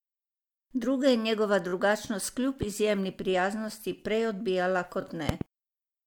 Druge je njegova drugačnost kljub izjemni prijaznosti prej odbijala kot ne.